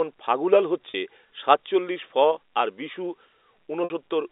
ফাগুলাল হচ্ছে সাতচল্লিশ ফ আর বিশু ঊনসত্তর